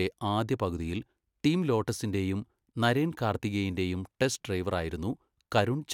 ആദ്യ പകുതിയിൽ ടീം ലോട്ടസിന്റെയും നരേൻ കാർത്തികേയന്റെയും ടെസ്റ്റ് ഡ്രൈവറായിരുന്നു കരുൺ